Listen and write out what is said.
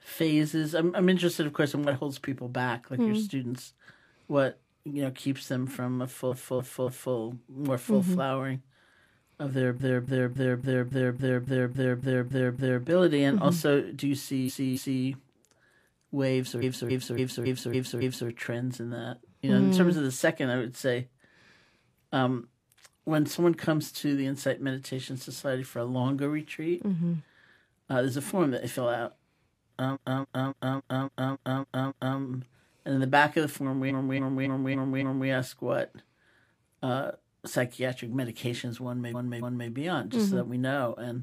phases? I'm, I'm interested, of course, in what holds people back, like mm. your hmm. students, what you know keeps them from a full, more full mm-hmm. flowering of their ability, and mm-hmm. also do you see waves or trends in that? You know, mm. in mm-hmm. terms of the second, I would say, um, when someone comes to the Insight Meditation Society for a longer retreat, mm-hmm. uh, there's a form that they fill out, um, and in the back of the form we ask what uh, psychiatric medications one may be on, just mm-hmm. so that we know. And